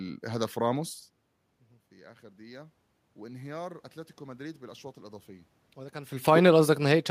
هدف راموس في اخر دقيقه وانهيار اتلتيكو مدريد بالاشواط الاضافيه وده كان في الفاينل قصدك نهائي